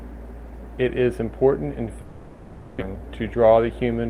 It is important in figure drawing to draw the human